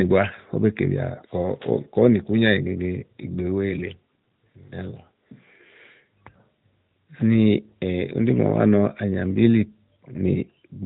búá ówó be kèbìà kɔ kɔ kɔ ówò nìkúnyà ŋeŋe ìgbè wèe le úni, úni ɖí màa ɔmi wá mɔ, ànyàmbílí nì